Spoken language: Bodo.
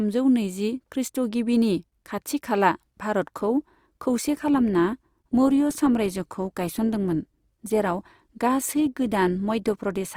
थामजौ नैजि ख्रिष्ट'गिबिनि खाथि खाला भारतखौ खौसे खालामना, मौर्य साम्राज्यखौ गायसनदोंमोन, जेराव गासै गोदान मध्य प्रदेशआबो